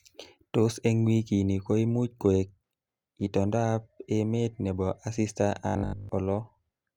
tos eng wikini koimuch koe itondab emet nebo asista anan olo